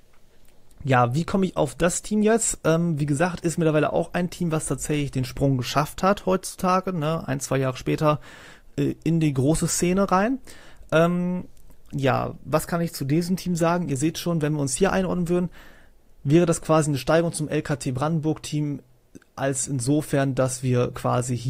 ja, wie komme ich auf das Team jetzt? Ähm, wie gesagt, ist mittlerweile auch ein Team, was tatsächlich den Sprung geschafft hat heutzutage, ne? ein, zwei Jahre später äh, in die große Szene rein. Ähm, ja, was kann ich zu diesem Team sagen? Ihr seht schon, wenn wir uns hier einordnen würden, wäre das quasi eine Steigerung zum LKT Brandenburg-Team, als insofern, dass wir quasi